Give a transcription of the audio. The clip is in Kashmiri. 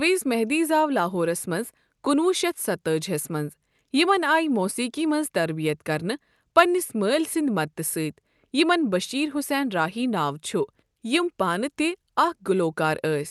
مہدی زاو لاہورس منٛز ۱۹۴۷ ہس منٛز۔ یمن آیہِ موسیقی منٛز تربیت کرنہٕ پنٛنس مٲلۍ سٕنٛدی مدتہٕ سۭتی، یمن بشیر حُسین راہی ناو چھُ، یِم پانہٕ تہِ اَکھ گلوٗکار ٲسی.